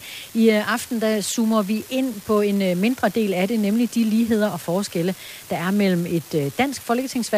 i aften der zoomer vi ind på en mindre del af det, nemlig de ligheder og forskelle, der er mellem et dansk folketingsvalg